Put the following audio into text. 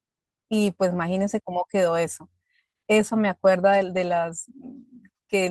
Y pues imagínense cómo quedó eso. eso me acuerda de, de las que